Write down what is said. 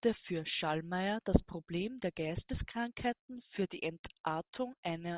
für Schallmayer das Problem der Geisteskrankheiten für die Entartung eine